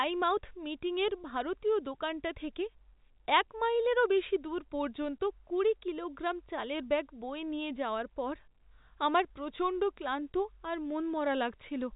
Plymouth মিটিংয়ের ভারতীয় দোকানটা থেকে এক মাইলেরও বেশি দূর পর্যন্ত কুড়ি কিলোগ্রাম চালের ব্যাগ বয়ে নিয়ে যাওয়ার পর, আমার প্রচণ্ড ক্লান্ত আর মনমরা লাগছিল।